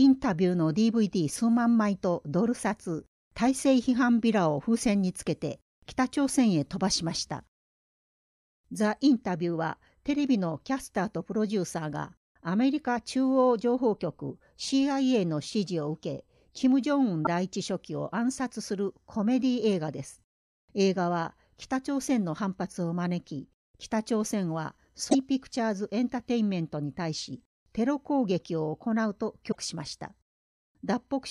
インタビューの DVD 数万枚とドル札、体制批判ビラを風船につけて北朝鮮へ飛ばしました。ザ・インタビューはテレビのキャスターとプロデューサーがアメリカ中央情報局 CIA の指示を受け、キム・ジョンウン第一書記を暗殺するコメディ映画です。映画は北朝鮮の反発を招き、北朝鮮はソーピクチャーズエンタテインメントに対しテロ攻撃を行うと迫しました。脱北